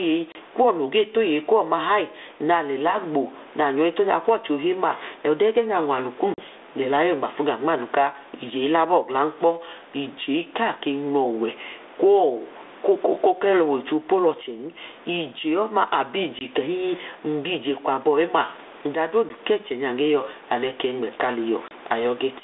koyeyi ku noge toyeyi kuọ mahayi nale la gbo naga tọnyakwọchẹ ohim-ma, ẹdẹ ẹgẹ nya unwalu lẹla eyi mafu gan nmanuka, ije ilabo glan kpọ, ije ukake nwulaọwẹ kọ-kọ kọlọwọicho opo lọchẹn, ije ọma aka kii, n biyeje kwabọ ẹ ma, ọda didu kẹchẹ nya nge yọ alẹkẹmgbẹ ka liyiyọ, ayọ ge